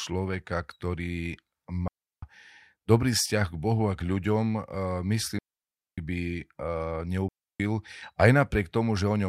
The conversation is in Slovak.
človeka, ktorý má dobrý vzťah k Bohu a k ľuďom, myslím by neublížil, aj napriek tomu, že o ňom